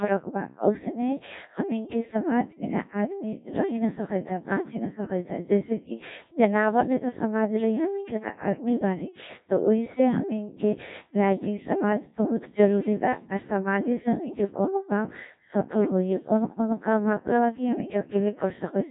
फरक बा । औसने हमिनके समाजविना आदमी रहिन सकैता । जैसे कि जनावने त समाज रहैयै त हमैनके त आदमी बारी, उहीसे हमिनको लागि समाज बहुत जरुरी बा । समाजेसे समिनके कौनो काम सफल हाइये । कौनो काम मात्र बाकी, हमीनके एकेले कर सकैसी